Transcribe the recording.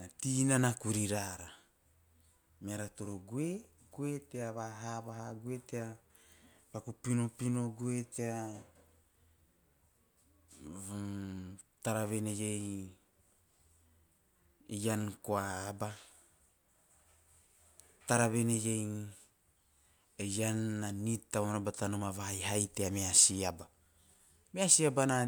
na tei nana kuri rara meara toro goe - gue tea vahaha vaha, goe tea paku pinopino goe tea tara vene iei ean koa aba, tara vene iei ean na nid tamuana batanom a vahaihai tea meha si aba, mehha si aba na